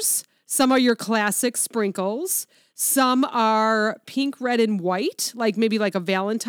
some are your classic sprinkles, some are pink, red, and white, like maybe like a